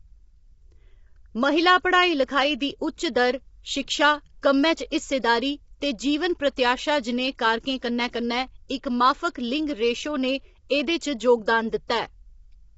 महिला पढ़ाई लखाई दी उच्च दर, शिक्षा, कम्मै च हिस्सेदारी ते जीवन प्रत्याशा जनेह् कारकें कन्नै कन्नै इक माफक लिंग रेशो ने एह्‌‌‌दे च जोगदान दित्ता ऐ।